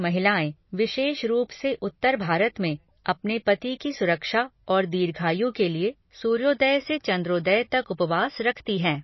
महिलाएँ, विशेष रूप से उत्तर भारत में, अपने पति की सुरक्षा और दीर्घायु के लिए सूर्योदय से चंद्रोदय तक उपवास रखती हैं।